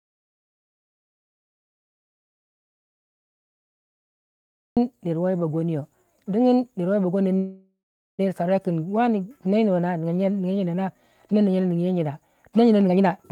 digin ner woi bagoniyo digin ner woi ba goniyo sarokin wane nigyajyina na tina niga yina tina nigiyajina tina nigiya jyina